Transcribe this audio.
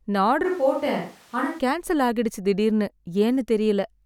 நான் ஆர்டர் போட்டேன் ஆனா கேன்சல் ஆகிடுச்சு திடிருனு ஏன்னு தெரியல